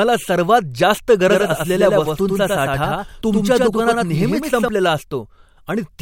मला सर्वात जास्त गरज असलेल्या वस्तूंचा साठा तुमच्या दुकानात नेहमीच संपलेला असतो आणि